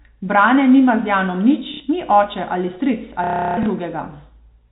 Brane nima z Janom nič, ni oče ali stric ali kaj drugega.